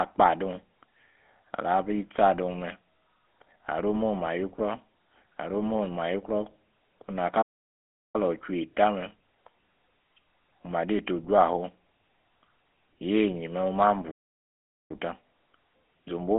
akpa dun, alahwun itsiadunme arum amayukruo, arumayukruo inakali otual eta, oma’nyeita ojua’fu ayeinyi me omabuta